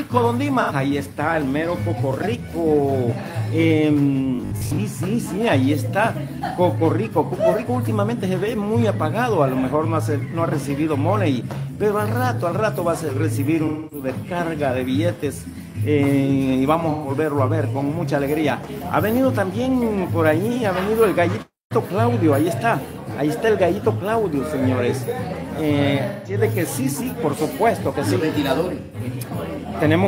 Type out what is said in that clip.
rico donde más ahí está el mero rico Em, sí, sí, sí, ahí está. Coco Rico, Coco Rico últimamente se ve muy apagado. A lo mejor no, no ha recibido money. Pero al rato, al rato va a recibir supercarga de billetes. Eh, y vamos volverlo a ver con mucha alegría. Ha venido también por ahí, ha venido el gallito Claudio, ahí está. Ahí está el gallito Claudio, señores. Eh, es de que sí, sí, por supuesto que sí. ventiladores. Tenemos